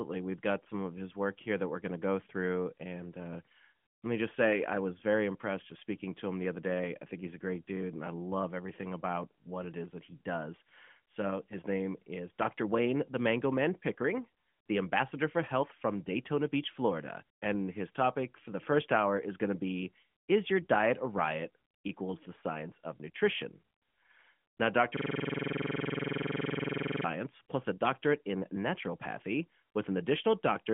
We've got some of his work here that we're going to go through and, uh, let me just say I was very impressed just speaking to him the other day. I think he's a great dude and I love everything about what it is that he does. So his name is Dr. Wayne the Mango Man Pickering, the ambassador for health from Daytona Beach, Florida. And his topic for the first hour is going to be Is Your Diet a Riot? equals the science of nutrition. Now, Dr. science, plus a doctorate in naturopathy, with an additional doctorate